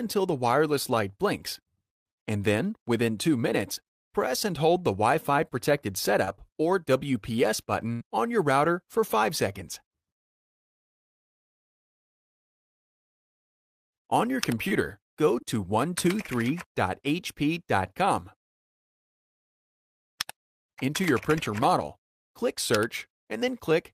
until the wireless light blinks. And then, within 2 minutes, press and hold the Wi-Fi Protected Setup or WPS button on your router for 5 seconds. On your computer, go to 123.hp.com. Into your printer model, click Search, and then click